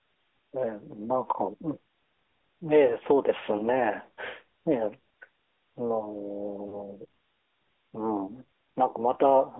ええ、なんか、うんえそうですね。ええ、あのーうん。なんかまた、